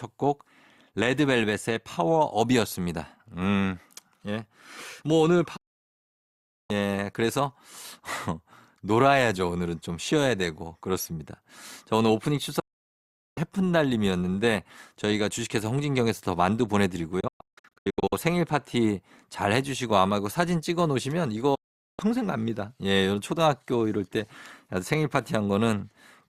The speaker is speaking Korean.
첫 곡 레드벨벳의 파워업이었습니다. 음, 예. 뭐 오늘 예. 그래서 놀아야죠. 오늘은 좀 쉬어야 되고 그렇습니다. 자, 오늘 오프닝 출석 해픈날님이었는데 저희가 주식회사 홍진경에서 더 만두 보내드리고요. 그리고 생일 파티 잘 해주시고 아마 그 사진 찍어 놓으시면 이거 평생 갑니다. 예, 이런 초등학교 이럴 때 생일 파티 한 거는